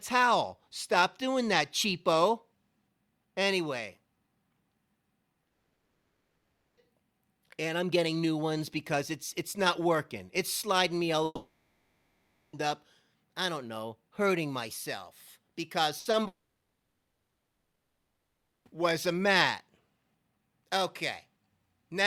towel. Stop doing that, cheapo. Anyway, it and I'm getting new ones because it's it's not working. It's sliding me all end up I don't know, hurting myself because somebody was a mat. Okay.